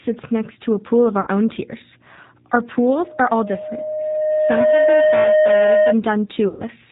sits next to a pool of our own tears. Our pools are all different. Some have been caused by what has been done to us,